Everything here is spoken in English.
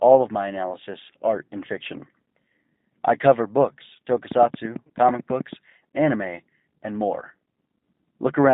all of my analysis, art, and fiction. I cover books, tokusatsu, comic books, anime, and more. Look